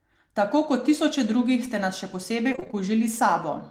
Tako kot tisoče drugih ste nas še posebej okužili s sabo.